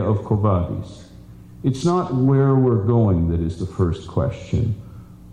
of Quo Vadis. It's not where we're going that is the first question,